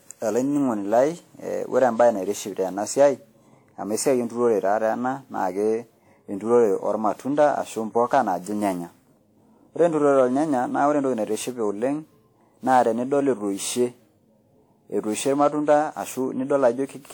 olaininingoni lai ore embae naitiship tenasia amu enbae enturore ena na enturore ormatunda ashu impuka na kajo irnyanya ore enturoto ornyanya ore entoki naitishipisho oleng na tenidol etoishe irmatunda ashu idol ajo